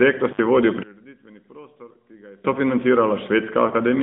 preteklosti vodil prireditveni prostor, ki ga je sofinancirala Švedska akademija.